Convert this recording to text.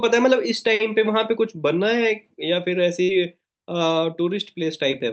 पता है मतलब इस टाइम पे वहाँ पे कुछ बनना है या फिर ऐसी टूरिस्ट प्लेस टाइप है